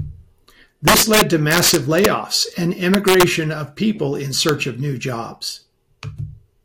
This led to massive layoffs, and emigration of people in search of new jobs.